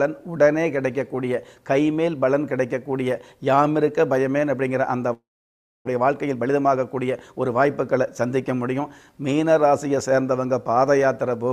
பலன் உடனே கிடைக்கக்கூடிய கைமேல் பலன் கிடைக்கக்கூடிய யாமிருக்க பயமேன் அப்படிங்கிற அந்த உங்களுடைய வாழ்க்கையில் பலிதமாகக்கூடிய ஒரு வாய்ப்புகளை சந்திக்க முடியும் மீன ராசியை சேர்ந்தவங்க பாத யாத்திரை